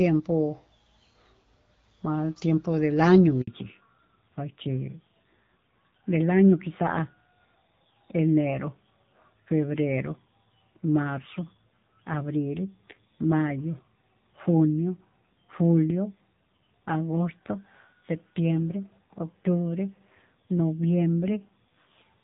tiempo, mal tiempo del año vichí vache del año kixa'á enero, febrero, marzo, abril, mayo, junio, julio, agosto, septiembre, octubre, noviembre,